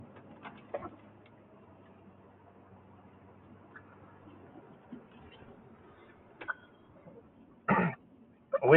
we